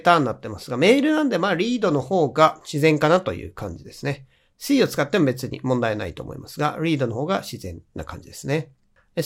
たになってますが、メールなんで、まあ、リードの方が自然かなという感じですね。C を使っても別に問題ないと思いますが、リードの方が自然な感じですね。